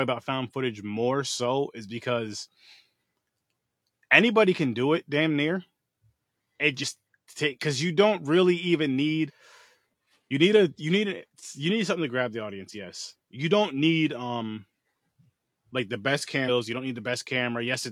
about found footage more so is because anybody can do it damn near. It just take because you don't really even need you need a you need a, you need something to grab the audience. Yes, you don't need um like the best camera skills. You don't need the best camera. Yes, it